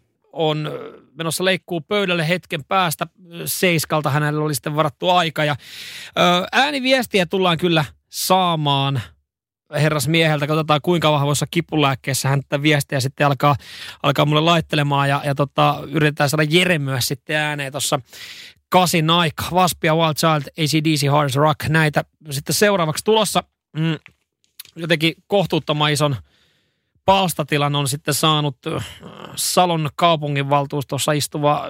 on menossa leikkuu pöydälle hetken päästä. Seiskalta hänellä oli sitten varattu aika. Ja, ääniviestiä tullaan kyllä saamaan herrasmieheltä. Katsotaan kuinka vahvoissa kipulääkkeissä hän tätä viestiä sitten alkaa, alkaa mulle laittelemaan. Ja, ja tota, yritetään saada Jere myös sitten ääneen tuossa kasin aika. Waspia, Wild Child, ACDC, Hard Rock, näitä sitten seuraavaksi tulossa. Mm, jotenkin kohtuuttoman ison – palstatilan on sitten saanut äh, Salon kaupunginvaltuustossa istuva